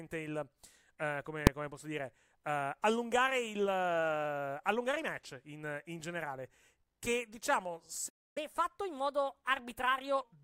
il... Eh, come, come, posso dire? Eh, allungare il... Eh, allungare i match in, in generale che diciamo, se fatto in modo arbitrario,